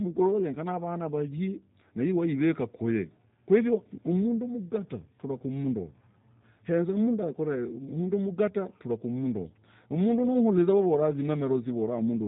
yenyekena vaanah warie naiv waivikah kuy kwaivyo mnduu mgataa trakuy hezaa mduu mgataa trakuy noulizanavavolah zimemeziiyoo mnduu